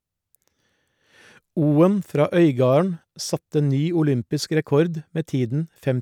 Oen fra Øygarden satte ny olympisk rekord med tiden